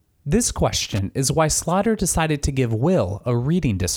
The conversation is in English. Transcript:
This question is why Slaughter decided to give Will a reading